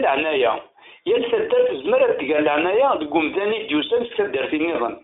laεnaya. Yal taddart tezmer ad tger laεnaya deg umdan i d-yusan seg taddart-nniḍen.